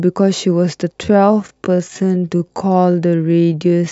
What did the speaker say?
because she was the twelfth person to call the radio